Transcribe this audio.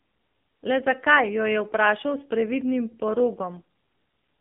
Le zakaj, jo je vprašal, s previdnim porogom.